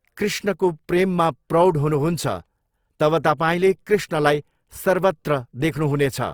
कृष्णको प्रेममा प्रौढ हुनुहुन्छ, तब तपाईँले कृष्णलाई सर्वत्र देख्नुहुनेछ।